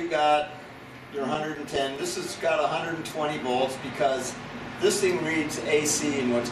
you got your 110. This has got 120 volts because this thing reads AC in what's